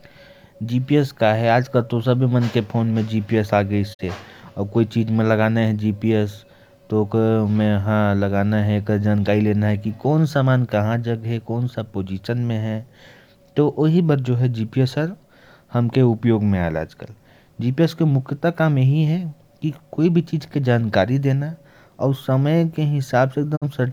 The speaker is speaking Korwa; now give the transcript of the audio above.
जीपीएस क्या है? आजकल तो सभी के फोन में आ गया है। जीपीएस का मुख्य काम है सही जानकारी सही समय पर देना और किसी भी चीज